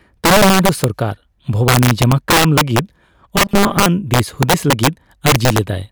ᱛᱟᱹᱢᱤᱞᱱᱟᱲᱩ ᱥᱚᱨᱠᱟᱨ ᱵᱷᱚᱵᱟᱱᱤ ᱡᱟᱢᱟᱠᱠᱟᱞᱟᱢ ᱞᱟᱹᱜᱤᱫ ᱚᱛᱱᱚᱜᱟᱱ ᱫᱤᱥᱼᱦᱩᱫᱤᱥ ᱞᱟᱹᱜᱤᱫ ᱟᱹᱨᱡᱤ ᱞᱮᱫᱟᱭ ᱾